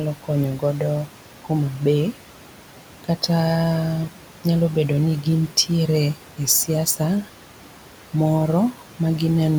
konyo godo Homa Bay kata nyalo bedo ni gintiere e siasa moro ma gineno